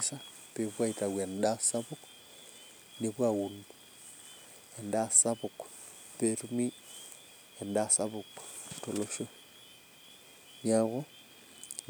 pee itayu edaa sapuk. nepuo aun edaa sapuk pee etumie edaa sapuk tolosho. neku